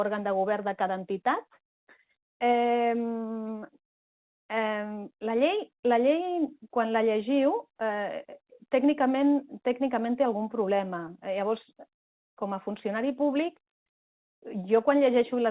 òrgan de govern de cada entitat. Eh, eh, la, llei, la llei, quan la llegiu, eh, tècnicament, tècnicament té algun problema. Eh, llavors, com a funcionari públic, jo quan llegeixo les